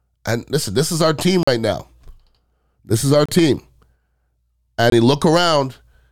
And listen, this is our team right now. This is our team. And you look around,